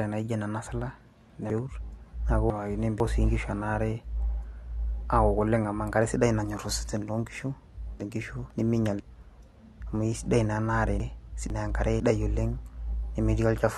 naijo ena nasila enepikakini embeut naa kewok sii inkishu ena are awok oleng amu enkare sidai nanyorr osesen lonkishu niminyial inkishu amu isidai naa ena are naa enkare sidai oleng nemetii olchafu.